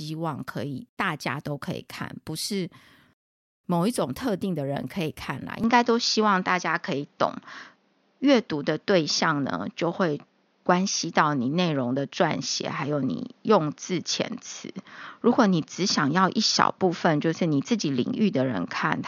望可以大家都可以看，不是某一种特定的人可以看啦，应该都希望大家可以懂。阅读的对象呢，就会。关系到你内容的撰写，还有你用字遣词。如果你只想要一小部分，就是你自己领域的人看，